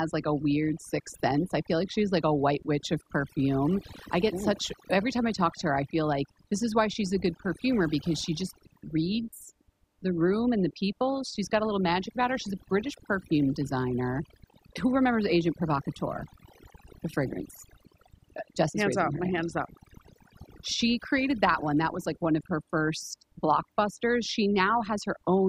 like a weird sixth sense. I feel like she's like a white witch of perfume. I get Ooh. such, every time I talk to her, I feel like this is why she's a good perfumer because she just reads the room and the people. She's got a little magic about her. She's a British perfume designer. Who remembers Agent Provocateur, the fragrance? Uh, hands up. My hand. hands up. She created that one. That was like one of her first blockbusters. She now has her own